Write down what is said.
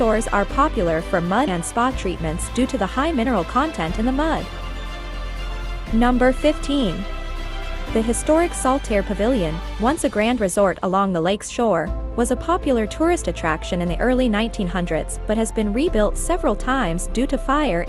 shores are popular for mud and spa treatments due to the high mineral content in the mud. Number 15. The historic Saltair Pavilion, once a grand resort along the lake's shore, was a popular tourist attraction in the early 1900s but has been rebuilt several times due to fire